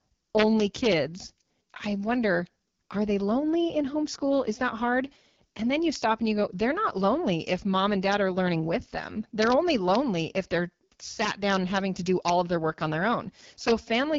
only kids. I wonder, are they lonely in homeschool? Is that hard? And then you stop and you go, they're not lonely if mom and dad are learning with them. They're only lonely if they're sat down having to do all of their work on their own. So family